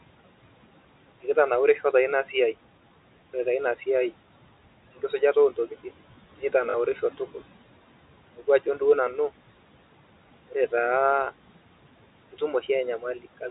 Ekitanaurisho taa inasiai. Ore taa inasiai enkisujata ontokiting, kitanaurisho tukul. Neeku ajo duo nanu, ore taa itum oshi enyamali. Kake